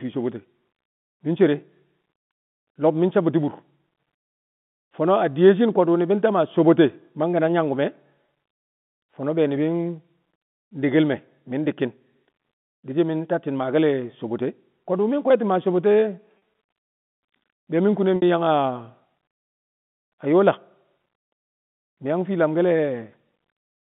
fii sobote mi̱ cere lo̱b mi̱ sabbu̱ti̱ bur fo̱no̱ adiyeshin ko̱du̱ ni̱bi̱ tacci̱ maa sobote mangke̱ na nyanku̱m e̱ fo̱no̱ be ni̱bi̱ ndekkel me̱ mi̱ dikkin di̱ shi̱ mi̱ tacci̱ maake̱l le̱ sobote ko̱du̱ mi̱ kwe̱e̱tɪ maa sobote be mi̱ kune mi̱ yang Yola mi̱ yang fii lamke̱l le̱